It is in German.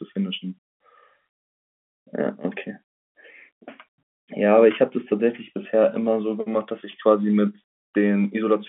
finishen. Ja, okay. Ja, aber ich habe das tatsächlich bisher immer so gemacht, dass ich quasi mit den